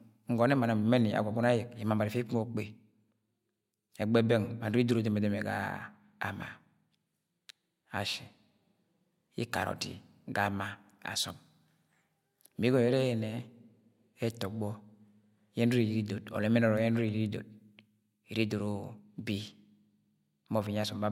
ngọnọ ni nnẹ ma nam nẹmẹ ni agwagune ayẹk imamara ifi ikpi mọ ukpi ẹgbẹ bẹng ma nọrọ iri idoro demẹdẹmẹ ga ama, ashi ikad ọdi ga ama asọm mi igọnọ irẹ yẹnẹ etọgbọ yẹ nọrọ ire je iri idod or ẹmẹn ọrọk ye nọrọ iri idod iri idoro bi ma ọvẹn yẹ asọm babe